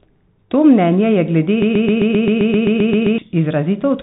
To mnenje je glede izrazito